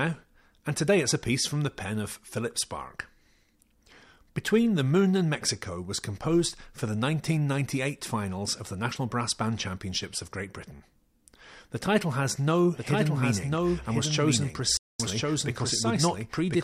now, and today it's a piece from the pen of Philip Sparke. Between the Moon and Mexico was composed for the 1998 finals of the National Brass Band Championships of Great Britain. The title has no hidden meaning and was chosen precisely because it would not